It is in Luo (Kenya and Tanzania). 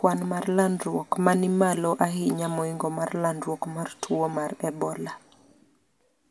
kwan mag landruok mani malo ahinya moingo mar landruok mar tuo mar ebola